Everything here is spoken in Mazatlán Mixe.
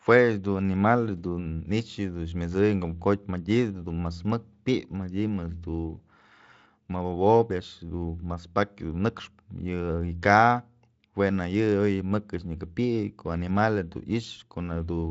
Jue animal dun i'ixë yëch dun myët'sëyëbë kopkotyë madyë dun mas mëk pyëp ma du mabëbobyë a'ax dun mas pakyë nëkxpë yë ka'a jue nak yë ayoy mëk a'ax nyëkë pyëk ko'o animal a'ax dun i'ixë ko'o